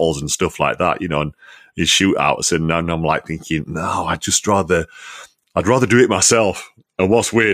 bottles and stuff like that, you know, and these shootouts, and, and I'm like thinking, no, I'd just rather, I'd rather do it myself. And what's weird